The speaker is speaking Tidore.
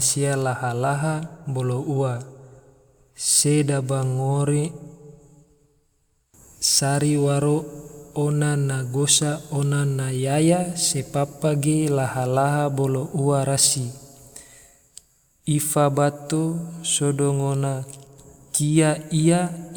mansia laha-laha bolo ua, sedaba ngori sari waro ona na gosa ona na yaya se papa ge laha-laha bolo ua rasi, ifa bato sodo ngona kia ia